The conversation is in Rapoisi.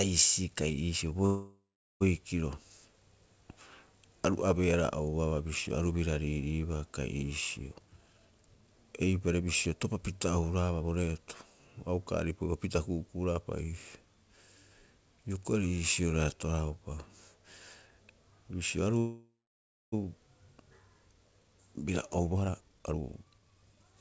bota'isi kai iisio boikiro. Aru abeea roga'a a ouaba bisio, aru bira riiriiibaa kai iisio. Eipare bisio topa pita o huraaba bo reeto a uka aripuia, pita ku'uku'uraapa iisio. Hioko'i ori iisio raataaupa bisio, aru bira oubohara, aru